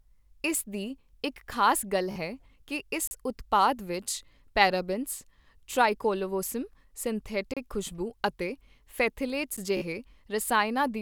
ਇਸ ਦੀ ਇੱਕ ਖ਼ਾਸ ਗੱਲ ਹੈ ਕੀ ਇਸ ਉਤਪਾਦ ਵਿੱਚ ਪੇਰਾਬੈਂਸ, ਟ੍ਰਾਈਕਲਵੋਸਮ, ਸਿੰਥੈਟਿਕ ਖੁਸ਼ਬੂ ਅਤੇ ਫਥੈਲੇਟਸ ਜਿਹੇ ਰਸਾਇਣਾਂ ਦੀ